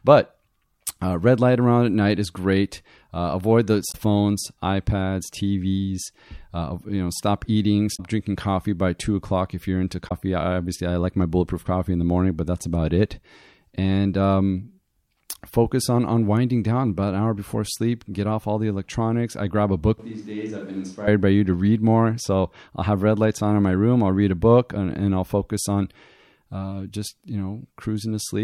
But uh, red light around at night is great. Uh, avoid the phones, iPads, TVs uh, you know, stop eating, stop drinking coffee by two o'clock if you're into coffee. I, obviously, I like my bulletproof coffee in the morning, but that's about it. And um, focus on on winding down about an hour before sleep. Get off all the electronics. I grab a book these days. I've been inspired by you to read more, so I'll have red lights on in my room. I'll read a book, and, and I'll focus on. Uh, just you know, cruising to sleep,